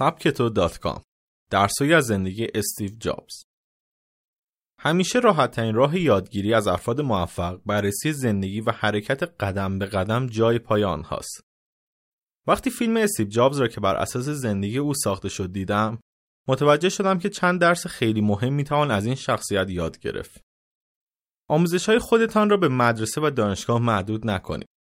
سبکتو دات از زندگی استیو جابز همیشه راحتترین راه یادگیری از افراد موفق بررسی زندگی و حرکت قدم به قدم جای پایان هاست. وقتی فیلم استیو جابز را که بر اساس زندگی او ساخته شد دیدم، متوجه شدم که چند درس خیلی مهم توان از این شخصیت یاد گرفت. آموزش های خودتان را به مدرسه و دانشگاه محدود نکنید